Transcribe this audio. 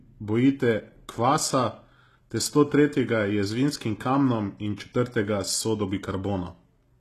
bojite kvasa, testo tretjega je z vinskim kamnom in četrtega s sodo bikarbono.